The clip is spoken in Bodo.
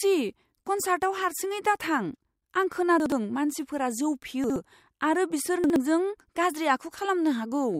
कनसार्टआव हारसिङै दाथां। आं खोनादों मानसिफोरा जौ फेयो आरो बिसोर नोंजों गाज्रि आखु खालामनो हागौ।